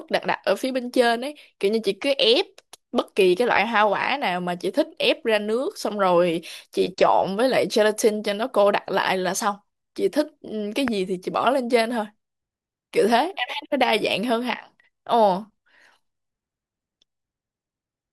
đặc đặc ở phía bên trên ấy. Kiểu như chị cứ ép bất kỳ cái loại hoa quả nào mà chị thích ép ra nước xong rồi chị trộn với lại gelatin cho nó cô đặc lại là xong. Chị thích ừ, cái gì thì chị bỏ lên trên thôi. Kiểu thế, em thấy nó đa dạng hơn hẳn. Ồ.